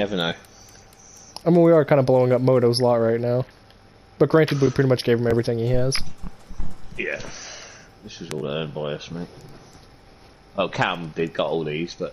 never know. I mean, we are kind of blowing up Moto's lot right now. But granted, we pretty much gave him everything he has. Yeah. This is all earned by us, mate. Oh, Cam did got all these, but...